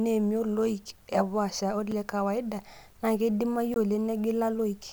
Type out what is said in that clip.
naa emion, loik oopaasha ole kawaida, naa keidimayu oleng' negila loik.